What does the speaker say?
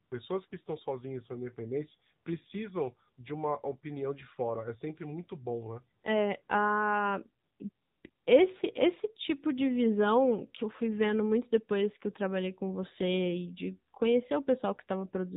pessoas que estão sozinhas, são independentes, precisam de uma opinião de fora. É sempre muito bom, né? É, a... Esse, esse tipo de visão que eu fui vendo muito depois que eu trabalhei com você e de conhecer o pessoal que estava